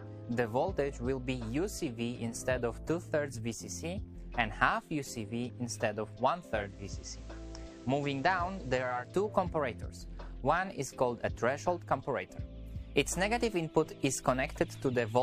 the voltage will be UCV instead of 2 thirds VCC and half UCV instead of 1 third VCC. Moving down, there are two comparators. One is called a threshold comparator. Its negative input is connected to the